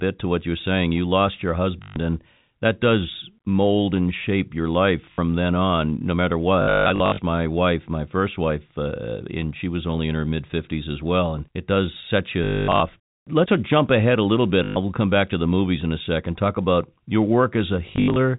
bit to what you were saying. You lost your husband, and that does mold and shape your life from then on, no matter what. I, I lost my wife, my first wife, uh, and she was only in her mid 50s as well. And it does set you off Let's jump ahead a little bit. will come back to the movies in a second. Talk about your work as a healer,